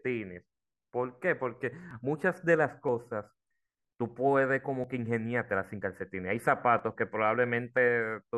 ¿Por qué? Porque muchas de las cosas tú puedes como que ingeniártelas sin calcetines. Hay zapatos que probablemente